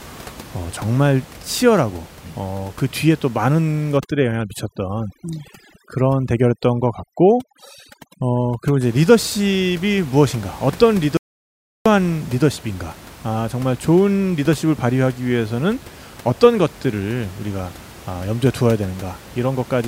어, 정말 치열하고 음. 어, 그 뒤에 또 많은 것들에 영향을 미쳤던 음. 그런 대결이었던 것 같고 어, 그리고 이제 리더십이 무엇인가 어떤 리더십이 필요한 리더십인가 아, 정말 좋은 리더십을 발휘하기 위해서는 어떤 것들을 우리가 아, 염두에 두어야 되는가 이런 것까지